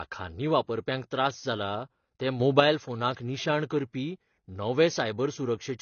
लाखांनी वापरप्यांक त्रास जाला ते मोबायल फोनांक निशाण करपी नवे सायबर सुरक्षेचे